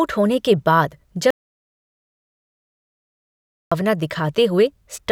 होने के बाद जब भावना दिखाते हुए